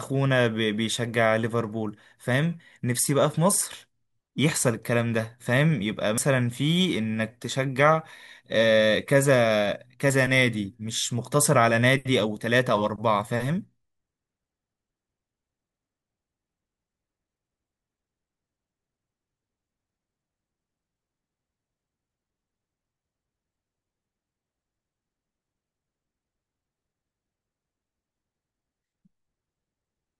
اخونا بي- بيشجع ليفربول فاهم نفسي بقى في مصر يحصل الكلام ده فاهم يبقى مثلا في انك تشجع آه، كذا كذا نادي مش مقتصر على نادي او ثلاثة او اربعة فاهم